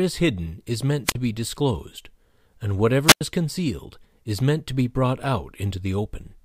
is hidden is meant to be disclosed, and whatever is concealed is meant to be brought out into the open.